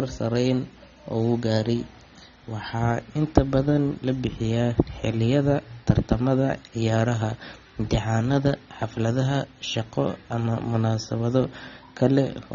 sareyn uu gaaray. Waxaa inta badan la bixiyaa xilliyada tartamada ciyaaraha, imtixaanada, xafladaha shaqo ama munaasabado kale